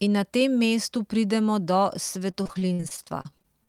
In na tem mestu pridemo do svetohlinstva.